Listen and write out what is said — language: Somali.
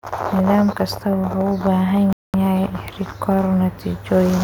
Nidaam kastaa wuxuu u baahan yahay rikoor natiijooyin